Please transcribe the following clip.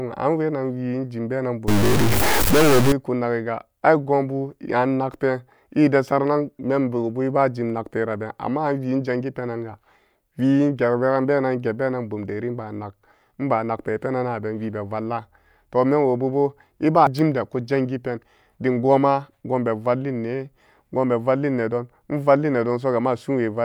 nong an wenan wii enjim benan bum deri memwobu eku naggi-ga aii goonbu an nakpeen edesara nan menwobu ebajim nakperaben amma anwii ejangi penanga wii enget benan bum deri enba nak enba nakpe penan-naben wiibe vallan to memwobubo eba-kujimdeku kujangi pen dim goon ma goon be vallin nee goon be vallin nedon envalli nedonso ga ma su'unwe